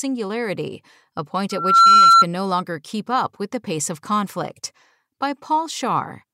singularity, a point at which humans can no longer keep up with the pace of conflict. By Paul Scharre.